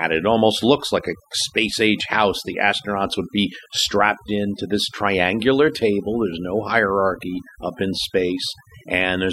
at it, it almost looks like a space age house. The astronauts would be strapped into this triangular table. There's no hierarchy up in space. And there's